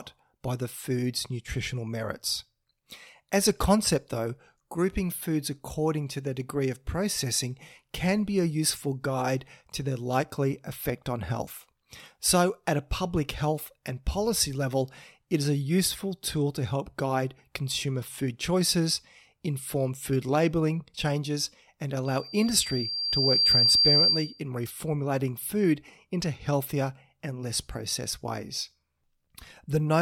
by the food's nutritional merits. As a concept, though, grouping foods according to their degree of processing can be a useful guide to their likely effect on health. So, at a public health and policy level, it is a useful tool to help guide consumer food choices, inform food labeling changes, and allow industry to work transparently in reformulating food into healthier and less processed ways. The